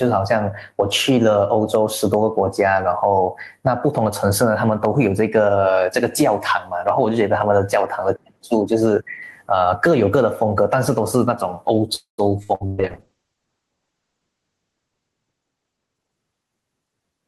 就是好像我去了欧洲十多个国家，然后那不同的城市呢，他们都会有这个这个教堂嘛，然后我就觉得他们的教堂的建筑就是呃各有各的风格，但是都是那种欧洲风这样。